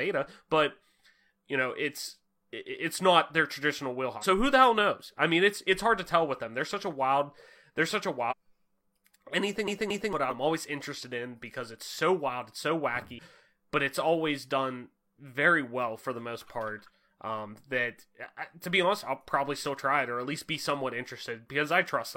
beta. But, you know, it's it's not their traditional wheelhouse. So who the hell knows? I mean, it's it's hard to tell with them. They're such a wild they're such a wild anything put out, I'm always interested in because it's so wild, it's so wacky but it's always done very well for the most part. Um, that uh, to be honest, I'll probably still try it or at least be somewhat interested because I trust